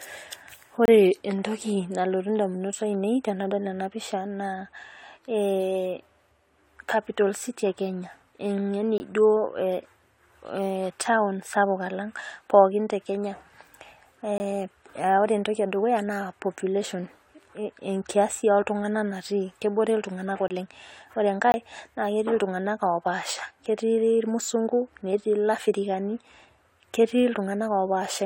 Ore entoki nalotu idamunot ainei tenadol ena pisha naa ee Capital city ee Kenya. yaani duo town sapuk alang' pookin the Kenya. Ore entoki edukuya naa population kiasi oo iltung'ana naati. Kebore iltung'ana oleng' , ore enkae naa keetii iltung'ana oo pasha keetii irmusunku neetii alafirikani keeti iltung'ana oo pasha